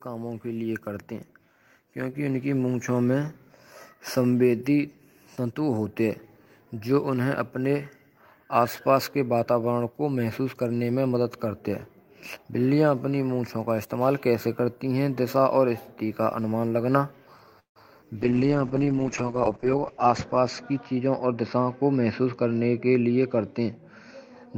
todane ke lie bhee karo jaot